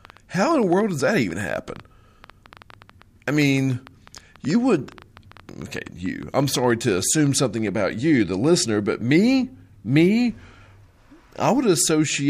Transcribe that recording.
How in the world does that even happen? I mean, you would. Okay, you. I'm sorry to assume something about you, the listener, but me, me, I would associate